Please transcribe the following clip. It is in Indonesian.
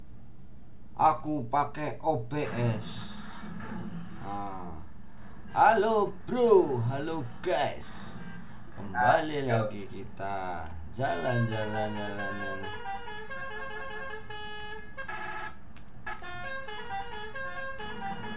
aku pakai OBS ah. halo bro halo guys kembali ah, lagi kita jalan-jalan jalan-jalan